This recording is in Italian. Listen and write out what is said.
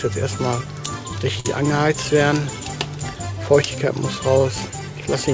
jetzt erstmal richtig angeheizt werden. Feuchtigkeit muss raus. Ich lasse ihn